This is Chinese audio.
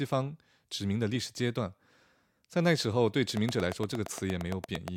方殖民的历史阶段。在那时候，对殖民者来说，这个词也没有贬